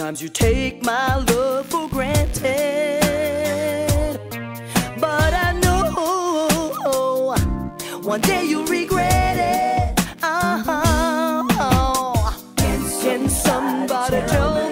you take my love for granted, but I know one day you'll regret.